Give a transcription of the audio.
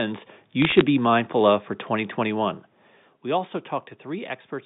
trends you should be mindful of for 2021. We also talked to three experts